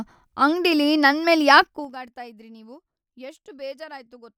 ಅಂಗ್ಡಿಲಿ ನನ್ಮೇಲ್ ಯಾಕ್ ಕೂಗಾಡ್ತಾ ಇದ್ರಿ ನೀವು, ಎಷ್ಟ್‌ ಬೇಜಾರಾಯ್ತು ಗೊತ್ತಾ